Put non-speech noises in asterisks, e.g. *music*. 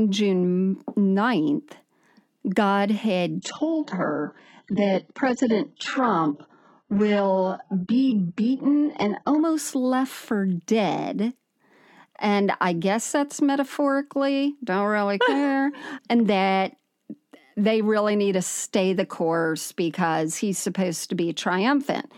June 9th, God had told her that President Trump will be beaten and almost left for dead. And I guess that's metaphorically, don't really *laughs* care. and that they really need to stay the course because he's supposed to be triumphant.